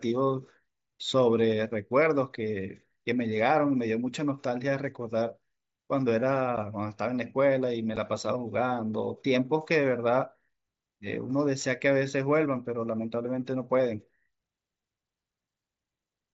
pensativo sobre recuerdos que, que me llegaron, me dio mucha nostalgia recordar cuando era, cuando estaba en la escuela y me la pasaba jugando, tiempos que de verdad eh, uno desea que a veces vuelvan, pero lamentablemente no pueden.